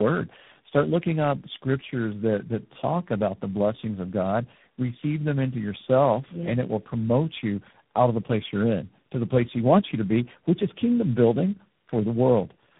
word. Start looking up scriptures that that talk about the blessings of God. Receive them into yourself yes. and it will promote you out of the place you're in to the place he wants you to be, which is kingdom building for the world.